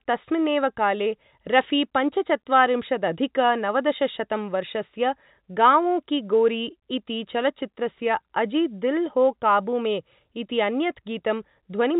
तस्मिन् एव काले रफी पञ्चचत्वारिंशदधिक नवदशशतं वर्षस्य 'गावों की गोरी' इति चलच्चित्रस्य अजी दिल हो काबू में इति अन्यत् गीतं